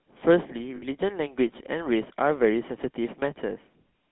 firstly religion language and race are very sensitive matters